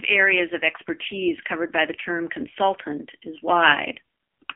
areas of expertise covered by the term "consultant" is wide.